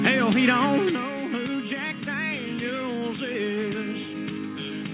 Hell, he don't know who Jack Daniels is.